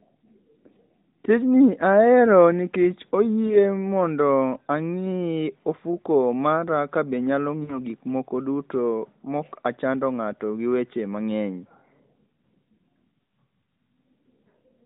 Tijni ahero nikech oyie mondo ang'i ofuko mara kabe nyalo ng'iyo gik moko duto maok achando ng'ato gi weche mang'eny.